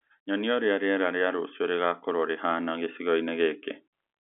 Nyonia ũrĩa rĩera rĩa rũciũ rĩgaakorũo rĩhaana gĩcigo-inĩ gĩkĩ.